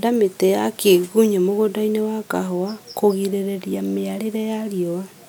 mĩtĩ ya kĩgunyĩ mũgũndainĩ wa kahũa kũgirĩrĩria mĩale ya riũa